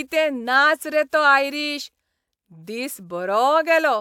कितें नाच रे तो आयरीश! दीस बरो गेलो.